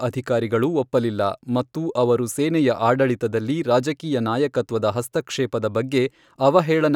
ಅಧಿಕಾರಿಗಳು ಒಪ್ಪಲಿಲ್ಲ, ಮತ್ತು ಅವರು ಸೇನೆಯ ಆಡಳಿತದಲ್ಲಿ ರಾಜಕೀಯ ನಾಯಕತ್ವದ ಹಸ್ತಕ್ಷೇಪದ ಬಗ್ಗೆ ಅವಹೇಳನಕಾರಿ